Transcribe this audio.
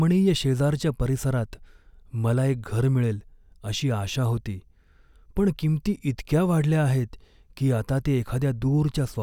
रमणीय शेजारच्या परिसरात मला एक घर मिळेल अशी आशा होती, पण किंमती इतक्या वाढल्या आहेत की आता ते एखाद्या दूरच्या